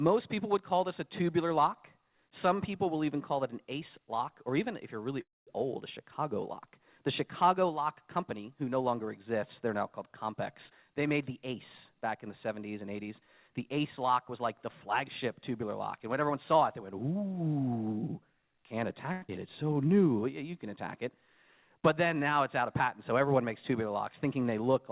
Most people would call this a tubular lock. Some people will even call it an ace lock, or even if you're really old, a Chicago lock. The Chicago Lock Company, who no longer exists, they're now called CompX, they made the ace back in the 70s and 80s. The ace lock was like the flagship tubular lock, and when everyone saw it, they went, ooh, can't attack it, it's so new. You can attack it. But then now it's out of patent, so everyone makes tubular locks thinking they look